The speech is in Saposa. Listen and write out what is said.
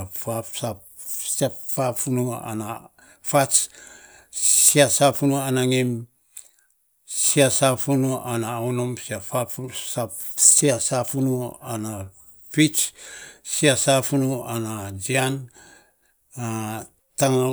safunu ana fats, safuna ana ngim, sia safunu ana jian sia safunu ana